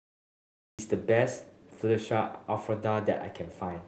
is the best Fettuccine Alfredo that I can find